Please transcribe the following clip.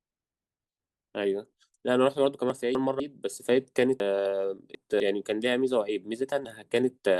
ايوه لا انا رحت برضه كمان مره فايد بس فايد كانت آه، يعني كان ليها ميزه وعيب ميزتها انها كانت آه،